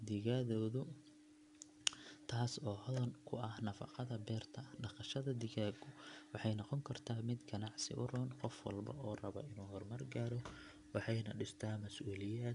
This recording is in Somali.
digadooda taas oo hodan ku ah nafaqada beerta dhaqashada digaagu waxay noqon kartaa mid ganacsi u roon qof walba oo raba inuu horumar gaadho waxayna dhistaa mas’uuliyad,